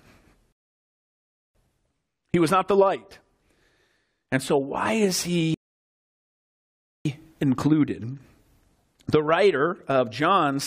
He was not the light. And so, why is he included? The writer of John